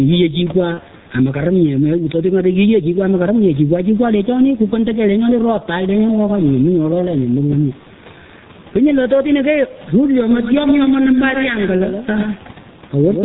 yiyan chikwah amahkarienyeh totenah kiyiyah chikwah mahkaripnyeh chikwah lechonih kukanteh keyh rot tagh lenyonih kokai meminyeh wolo lenye mengunyih knyull totinah key krull yomot yom nyoh mning mbo arehangan lah aah kawur